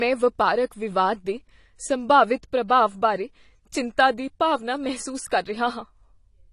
ਮੈਂ ਵਪਾਰਕ ਵਿਵਾਦ ਦੇ ਸੰਭਾਵਿਤ ਪ੍ਰਭਾਵ ਬਾਰੇ ਚਿੰਤਾ ਦੀ ਭਾਵਨਾ ਮਹਿਸੂਸ ਕਰ ਰਿਹਾ ਹਾਂ।